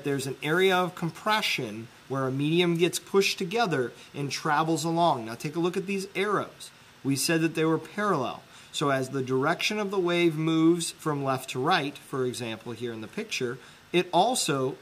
there's an area of compression where a medium gets pushed together and travels along. Now, take a look at these arrows we said that they were parallel. So as the direction of the wave moves from left to right, for example, here in the picture, it also